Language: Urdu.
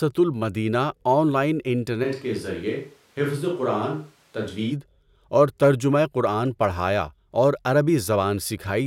المدینہ آن لائن انٹرنیٹ کے ذریعے حفظ قرآن، تجوید اورترجمہ قرآن پڑھایا اور عربی زبان سکھائی